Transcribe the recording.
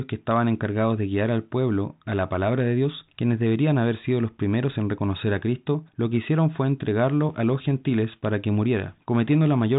que estaban encargados de guiar al pueblo a la palabra de Dios, quienes deberían haber sido los primeros en reconocer a Cristo, lo que hicieron fue entregarlo a los gentiles para que muriera, cometiendo la mayor